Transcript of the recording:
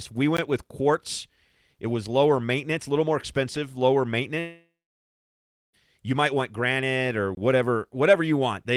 We went with quartz. It was lower maintenance, a little more expensive, lower maintenance. You might want granite or whatever, whatever you want. They've